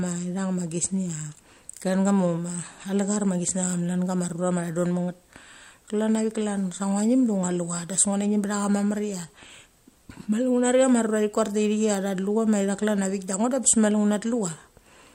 ithang ma gisneia chama lechar ma chama rura ma tha don met nget. Klan na vik klan sa ngua ngeim da ngua lucha. Das ngua nangim mamar ptha chaia mali ngunari chama rura thi kuar ta ithik tha dlu cham ithik tha dlu cham ithak klan da ithik da ngo da bes mali nguna tiu cha.